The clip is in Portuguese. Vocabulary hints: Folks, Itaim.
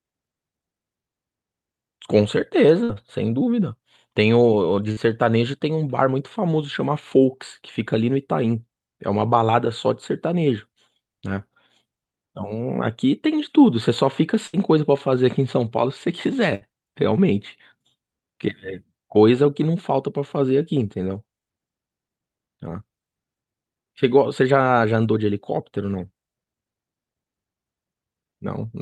Com certeza, sem dúvida. Tem o, o- de sertanejo tem um bar muito famoso chama Folks, que fica ali no Itaim. É uma balada só de sertanejo, né? Então aqui tem de tudo. Você só fica sem coisa pra fazer aqui em São Paulo se você quiser, realmente. Porque é coisa é o que não falta pra fazer aqui, entendeu? Tá. Chegou, você já, já andou de helicóptero, não? Não. não.